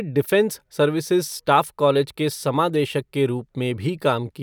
defence services staff college के समादेशक के रूप में भी काम